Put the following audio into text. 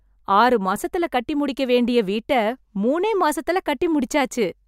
ஆறு மாசத்துல கட்டி முடிக்க வேண்டிய வீட்ட மூணே மாசத்துல கட்டி முடிச்சாச்சு